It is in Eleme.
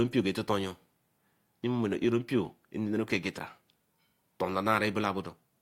ah momo arenimpio kee geta tonrana ray bella bodo